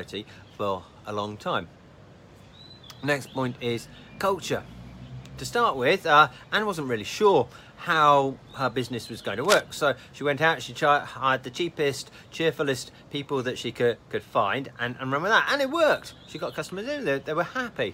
for a long time. Next point is culture. To start with, uh, Ann wasn't really sure how her business was going to work. So she went out, she hired the cheapest, cheerfulest people that she could, could find and, and ran with that. And it worked. She got customers in, they, they were happy.